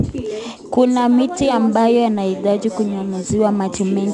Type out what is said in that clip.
Kuna miti ambayo yanahitaji kunyunyiziwa maji mengi